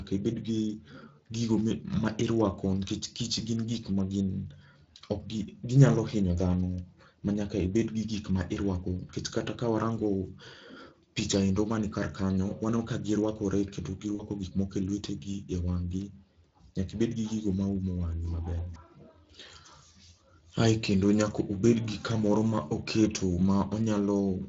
nyakibed gi gigo mirwako nikech kich gin gik ma ginyalo hinyo dhano koro nyakibed gi gik mirwako nikech kata ka warango picha endo man kar kanyo waneno ka girwakore kendo girwako gik moko e lwetegi e wanggi nyakibed gi gigo mauomo wangi maber ae kendo nyakobed gi kamoro maoketo mopidhe